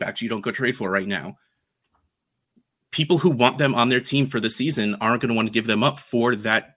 backs, you don't go trade for right now. People who want them on their team for the season aren't going to want to give them up for that